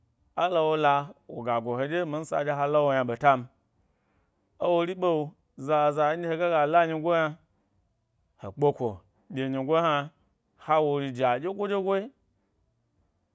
ala wo la woga go he ɗye minsa ndye ha la wo yna ɓetan. Ewori ɓe zaza nɗye hega ga lanyi go yna he kpeko ɗye nyi go hna ha wori ja dyegoi dyegoi